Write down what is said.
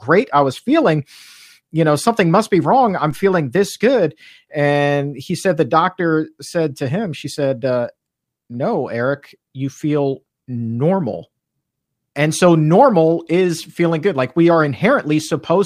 great I was feeling. You know, something must be wrong. I'm feeling this good. And he said, The doctor said to him, She said, uh, No, Eric, you feel normal. And so normal is feeling good. Like we are inherently supposed